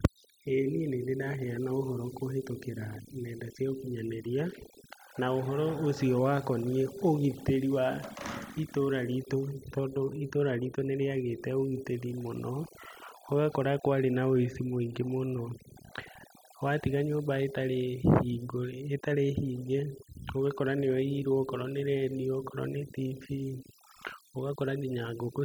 Ĩĩ niĩ nĩ ndĩ ndaheana ũhoro kũhĩtũkĩra nenda cia ũkinyanĩria, na ũhoro ũcio wakoniĩ ũgitĩri wa itũũra ritũ tondũ, itũũra riitũ nĩ rĩagĩte ũgitĩrĩ mũno, ũgakora itũũra riitũ riarĩ na ũici mũingĩ mũno, watiga nyũmba ĩtarĩ hinge ũgakora nĩ ũirwo, okorwo nĩ rendio ,okorwo nĩ TV ũgakora nginya ngũkũ